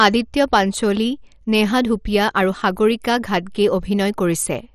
আদিত্য পাঞ্চোলি, নেহা ধুপীয়া আৰু সাগৰিকা ঘাটগেই অভিনয় কৰিছে।